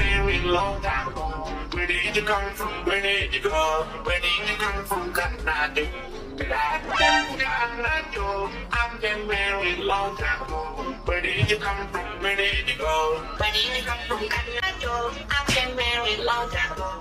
married a long time ago. Where did you come from? Where did you go? Where did you come from, Cotton Eye Joe? Cotton Eye Joe. I've been married a long time ago. Where did you come from? Where did you go? Where did you come from? Cotton Eye Joe. I've been married a long time ago.